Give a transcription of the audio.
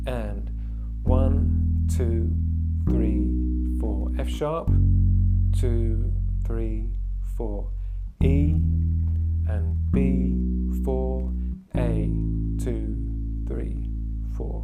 And one, two, three, four. F sharp. Two, three, four. E and B, four, A, two, three, four.